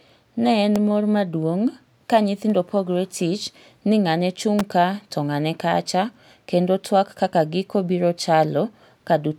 Ne en mor maduong' kanyithindo pogre tich ni ng'ane chung' kaa to ng'ane kacha, kendo tuak kaka giko biro chalo kaduto